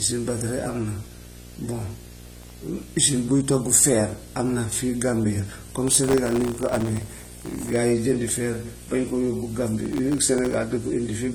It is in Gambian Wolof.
usine batterie am na, bon usine buy togg fer am na fii gambia comme sénégal nu mu fa amee, gaa yi jënd fer bañ koo yóbbu gambie yooyu yëpp sénégal di ko indi fii